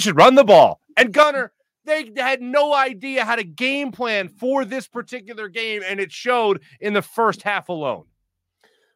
should run the ball. And Gunner, they had no idea how to game plan for this particular game, and it showed in the first half alone.